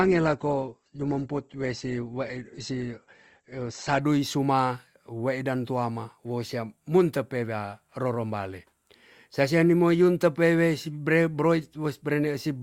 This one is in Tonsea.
mange lako dumomput we si sadui suma weidan tuama wo sia munte pe wea rorombale sasia ni mo yunto pe wei si bere broit wo si brene si